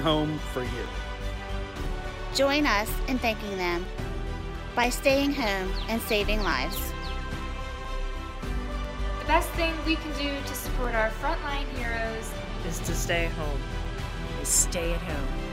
home for you. Join us in thanking them by staying home and saving lives. The best thing we can do to support our frontline heroes is to stay home. Is stay at home.